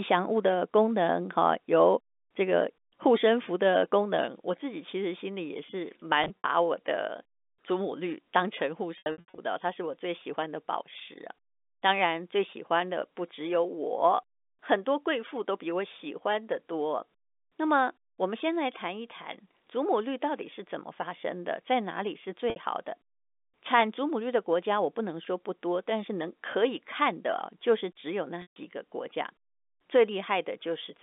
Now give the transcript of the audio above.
祥物的功能哈，有这个。护身符的功能，我自己其实心里也是蛮把我的祖母绿当成护身符的。它是我最喜欢的宝石，当然最喜欢的不只有我，很多贵妇都比我喜欢的多。那么，我们先来谈一谈祖母绿到底是怎么发生的，在哪里是最好的产祖母绿的国家，我不能说不多，但是能可以看的，就是只有那几个国家。最厉害的就是